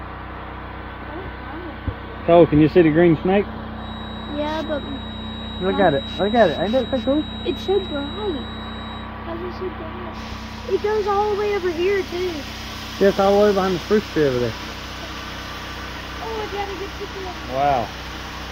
Cole, can you see the green snake? Yeah, but... Look at it. Look at it. Ain't that so cool? It's so bright. How's it so bright? It goes all the way over here, too. Yeah, it's all the way behind the spruce tree over there. Oh, i got a good picture Wow.